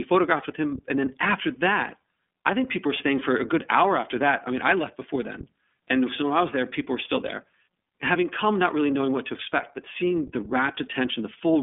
photographed with him. And then after that, I think people were staying for a good hour after that. I mean, I left before then. And so when I was there, people were still there. Having come not really knowing what to expect, but seeing the rapt attention, the full